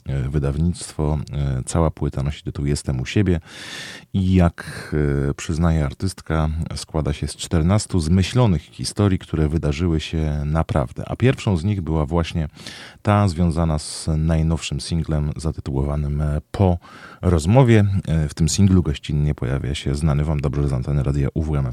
e, wydawnictwo. Cała płyta nosi tytuł Jestem u siebie i jak przyznaje artystka, składa się z 14 zmyślonych historii, które wydarzyły się naprawdę. A pierwszą z nich była właśnie ta związana z najnowszym singlem zatytułowanym Po rozmowie. E, w tym singlu gościnnie pojawia się znany wam dobrze z anteny radia UWMFM